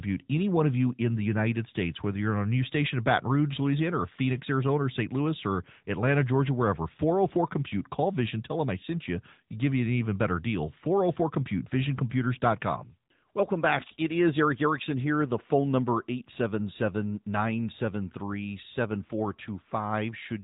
Compute. Any one of you in the United States, whether you're on a new station in Baton Rouge, Louisiana, or Phoenix, Arizona, or St. Louis, or Atlanta, Georgia, wherever, 404 Compute. Call Vision. Tell them I sent you. You give you an even better deal. 404 Compute, visioncomputers.com. Welcome back. It is Erick Erickson here. The phone number 877-973-7425 should